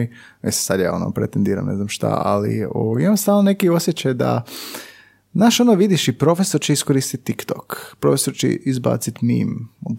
ne sad ja ono pretendiram, ne znam šta, ali o, imam stalno neki osjećaj da Znaš, ono vidiš i profesor će iskoristiti TikTok, profesor će izbaciti mim,